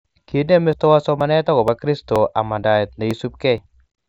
Kinem mestowat somanet akobo kristo amandaet nesubi kei